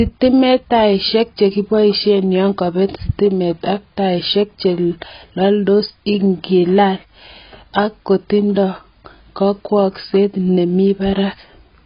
Sitimet, taisiek che kiboishen yon kobet sitimet ak taisiek che loldos ingilal ak kotindo kakwengset nemi barak missing.